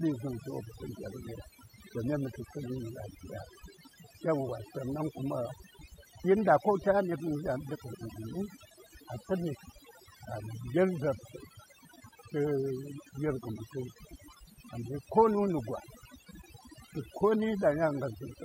mbi dləŋsəwopm ta daraja domin mə tu tsəngən lafiya yauwa inda ko kyani gən tə vərŋə guŋei a tsədni a yel za:rsə tə yir ŋə mutunchi koni daŋ yan ka fi